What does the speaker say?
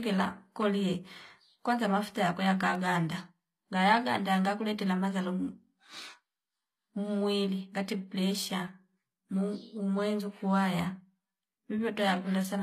kela kolie kwanza mafuta yakwe yaka ganda ngaya ganda yanga kuletele lamazalum mmwili kati plesha muu umwenzu kuwaya vivyo toya kunda sana